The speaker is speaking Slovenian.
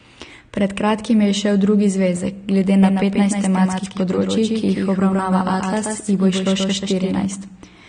Pred kratkim je izšel drugi zvezek, glede na petnajst tematskih področij, ki jih obravnava atlas, jih bo izšlo še štirinajst.